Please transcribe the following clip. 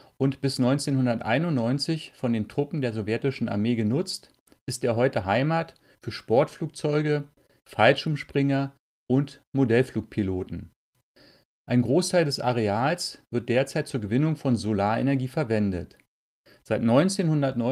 und bis 1991 von den Truppen der sowjetischen Armee genutzt, ist er heute Heimat für Sportflugzeuge, Fallschirmspringer und Modellflugpiloten. Ein Großteil des Areals wird derzeit zur Gewinnung von Solarenergie verwendet. Seit 1999